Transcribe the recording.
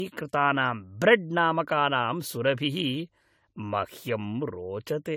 सज्जीकृतानां bread नामकानां सुरभिः मह्यं रोचते।